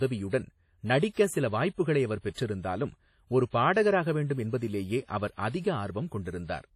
உதவியுடன் நடிக்க சில வாய்ப்புகளை அவர் பெற்றிருந்தாலும், ஒரு பாடகராக வேண்டும் என்பதிலேயே அவர் அதிக ஆர்வம் கொண்டிருந்தார்.